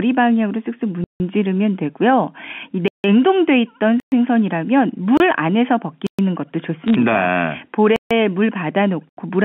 방향으로 쓱쓱 문지르면 되고요. 이 냉동돼 있던 생선이라면 물 안에서 벗기는 것도 좋습니다. 네. 볼에 물 받아놓고 물